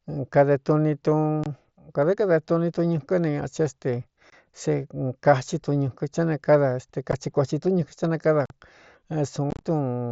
kade tni u kādá kadē tuni tun ñukɨ́ ne ñāchin é ste sé kaxí tun ñukɨn thá ne kádase kai kueti túnñɨkɨn thá ne káda sūún tu